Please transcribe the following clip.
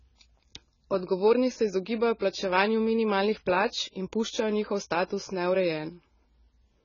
Odgovorni se izogibajo plačevanju minimalnih plač in puščajo njihov status neurejen.